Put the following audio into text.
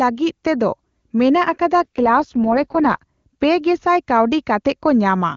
ᱞᱟᱹᱜᱤᱫ ᱛᱮᱫᱚ ᱢᱮᱱᱟᱜ ᱟᱠᱟᱫᱟ ᱠᱮᱞᱟᱥ ᱢᱚᱲᱮ ᱠᱷᱚᱱᱟᱜ ᱯᱮ ᱜᱮᱥᱟᱭ ᱠᱟᱣᱰᱤ ᱠᱟᱛᱮᱜ ᱠᱚ ᱧᱟᱢᱟ ᱾